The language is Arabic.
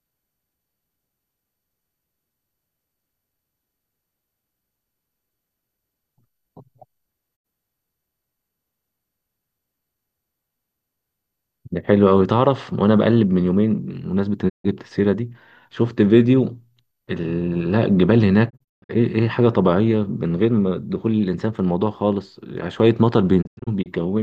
ده حلو أوي تعرف وأنا بقلب من يومين بمناسبة إن جبت السيرة دي شفت فيديو ال- لا الجبال هناك إيه إيه حاجة طبيعية من غير ما دخول الإنسان في الموضوع خالص يعني شوية مطر بينزلوا